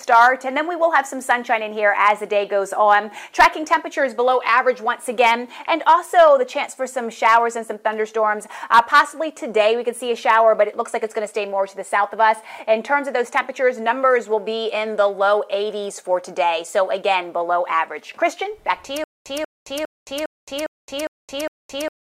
start, and then we will have some sunshine in here as the day goes on. Tracking temperatures below average once again, and also the chance for some showers and some thunderstorms. Uh, possibly today we could see a shower, but it looks like it's going to stay more to the south of us. In terms of those temperatures, numbers will be in the low 80s for today. So again, below average. Christian, back to you. WMAR2news.com